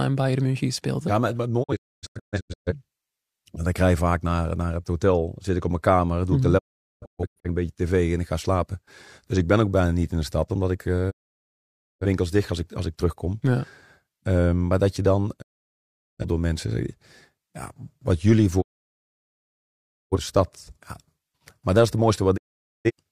en Bayern München gespeeld. Ja, maar het, mooie is dat vaak mensen zeggen... En dan krijg je vaak naar, naar het hotel, zit ik op mijn kamer, doe ik de mhm. laptop even open, kijk een beetje tv en ik ga slapen. Dus ik ben ook bijna niet in de stad, omdat ik eh, winkels dicht als ik, als ik terugkom. Ja. Ehm, maar dat je dan wordt door mensen. Ja, wat jullie voor de stad. Ja. Maar dat is de mooiste waardering.